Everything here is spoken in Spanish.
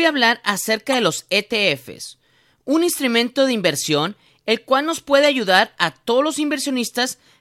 a hablar acerca de los ETFs, un instrumento de inversión el cual nos puede ayudar a todos los inversionistas